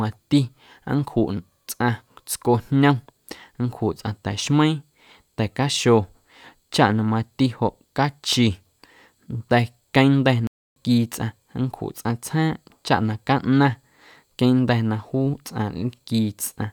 mati nncjuꞌ tsꞌaⁿ tscojñom nncjuꞌ tsꞌaⁿ ta̱xmeiiⁿ ta̱caxo chaꞌ na mati joꞌ cachi nda̱ queeⁿnda̱ nlquii tsꞌaⁿ nncjuꞌ tsꞌaⁿ tsjaaⁿꞌ chaꞌ na caꞌnaⁿ queeⁿnda̱ na juu tsꞌaⁿ aaquii tsꞌaⁿ.